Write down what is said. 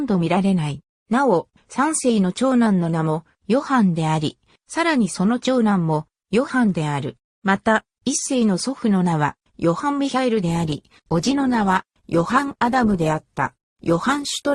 んど見られない。なお、三世の長男の名も、ヨハンであり、さらにその長男も、ヨハンである。また、一世の祖父の名は、ヨハン・ミヒャイルであり、叔父の名は、ヨハン・アダムであった。ヨハン・シュト